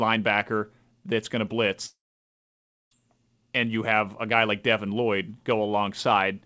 linebacker that's going to blitz, and you have a guy like Devin Lloyd go alongside